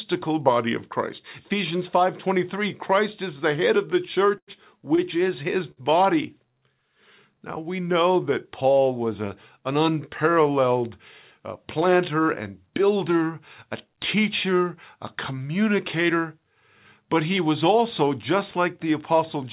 mystical body of Christ. Ephesians 5:23 Christ is the head of the church which is his body. Now we know that Paul was a, an unparalleled a planter and builder, a teacher, a communicator, but he was also, just like the Apostle